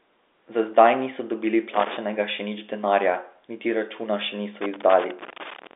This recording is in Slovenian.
Za zdaj niso dobili plačanega še nič denarja, niti računa še niso izdali.